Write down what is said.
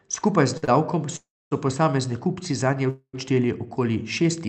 Skupaj z davkom so posamezni kupci zanje odšteli okoli šest